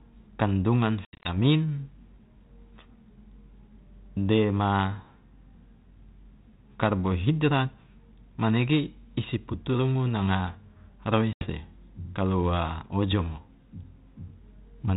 kandungan vitamin, de ma karbohidrat, manege i si puturungu nanga roese kalu wa ojomo,